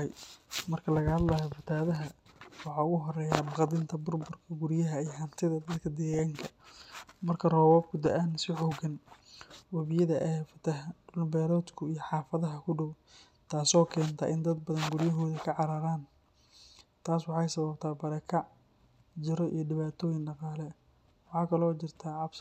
marka laga hadlayo fatahaadaha waxaa ugu horeeya baqdinta burburka guryaha iyo hantida dadka deegaanka. Marka roobabku da’aan si xooggan, wabiyada ayaa ku fataha dhul-beereedka iyo xaafadaha ku dhow, taas oo keenta in dad badan guryahooda ka cararaan. Taasi waxay sababtaa barakac, jirro iyo dhibaatooyin dhaqaale. Waxa kale oo jirta cabsi